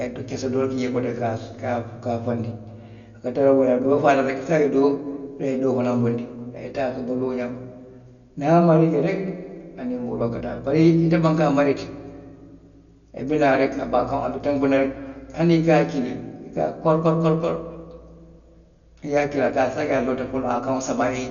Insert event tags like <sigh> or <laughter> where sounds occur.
ye kese doo bi jee koteke ka a faandi <unintelligible> i se a je a ye doo baa to fanaŋ bondi a ye taa <unintelligible> wo ñaama niŋ a ye a maarii je rek aniŋ boroo ka taa bari niŋ ite maŋ ke a maarii ti, i bi naa a be tenkuŋ na rek, hani i se a kili koro koro koro niŋ i ye a kili i se a je a loota foloo a ye a kaŋo saba, a ye